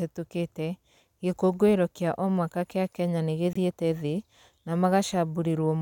cihĩtũkĩte, gĩkũngũĩro kĩa omwaka kĩa Kenya nĩgĩthiĩte thĩ na magacambũrĩrwo